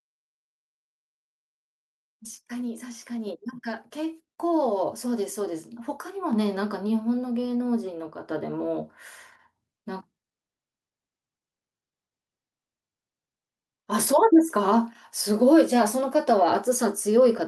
確かに、確かに。なんか結構、そうです、そうです。他にもね、なんか日本の芸能人の方でも、なんあ、そうですかすごい。じゃあ、その方は暑さ強い方